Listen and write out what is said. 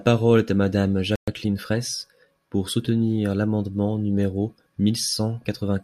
parole est à Madame Jacqueline Fraysse, pour soutenir l’amendement numéro mille cent quatre-vingt-quinze.